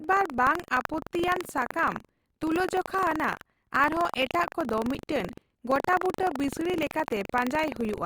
ᱵᱟᱨ ᱵᱟᱝ ᱟᱯᱚᱛᱛᱤ ᱟᱱ ᱼᱥᱟᱠᱟᱢ ᱛᱩᱞᱟᱹᱡᱚᱠᱷᱟ ᱟᱱᱟᱜ, ᱟᱨᱦᱚᱸ ᱮᱴᱟᱜ ᱠᱚᱫᱚ ᱢᱤᱫᱴᱟᱝ ᱜᱚᱴᱟᱵᱩᱴᱟᱹ ᱵᱤᱥᱲᱤ ᱞᱮᱠᱟᱛᱮ ᱯᱟᱸᱡᱟᱭ ᱦᱩᱭᱩᱜᱼᱟ